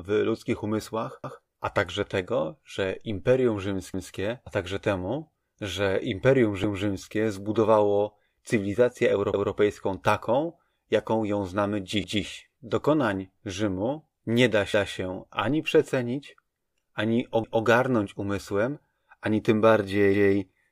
w ludzkich umysłach, a także tego, że Imperium Rzymskie, a także temu, że Imperium Rzymskie zbudowało cywilizację europejską taką, jaką ją znamy dziś. Dokonań Rzymu nie da się ani przecenić, ani ogarnąć umysłem, ani tym bardziej